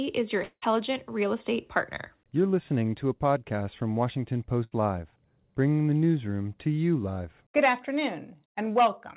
is your intelligent real estate partner. You're listening to a podcast from Washington Post Live, bringing the newsroom to you live. Good afternoon, and welcome